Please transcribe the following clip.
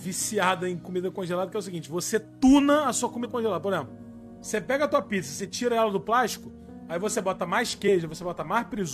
viciada em comida congelada, que é o seguinte, você tuna a sua comida congelada. Por exemplo, você pega a tua pizza, você tira ela do plástico, aí você bota mais queijo, você bota mais